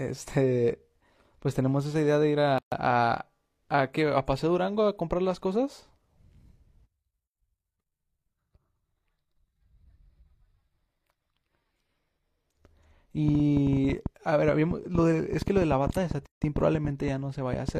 este, pues tenemos esa idea de ir a, a, a, ¿qué? a Paseo Durango a comprar las cosas. Y, a ver, habíamos- lo de- es que lo de la bata de satín probablemente ya no se vaya a hacer,